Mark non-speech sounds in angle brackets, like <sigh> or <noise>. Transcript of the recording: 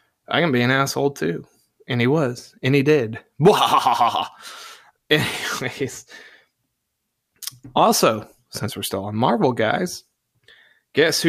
I can be an asshole too. And he was, and he did. <laughs> Anyways, also, since we're still on Marvel, guys, guess